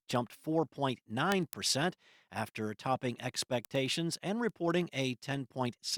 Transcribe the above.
jumped 4.9% after topping expectations and reporting a 10.6%